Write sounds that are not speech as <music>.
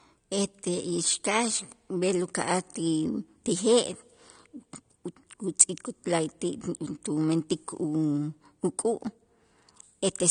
Ete ixkax b'el uka'aj ti je' <unintelligible> kutz'ik la'ayti' <noise> tumentik u- uk'u' ete